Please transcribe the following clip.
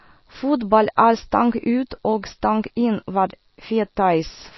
Fotball er stang ut og stang inn, var Fetais